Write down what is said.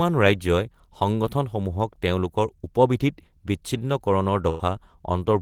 ৰাজ্যই সংগঠনসমূহক তেওঁলোকৰ উপ-বিধিত বিচ্ছিন্নকৰণৰ দফা